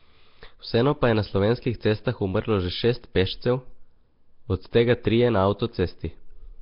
Vseeno pa je na slovenskih cestah umrlo že šest pešcev, od tega trije na avtocesti.